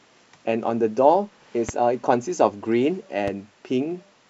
and on the door is uh it consist of green and pink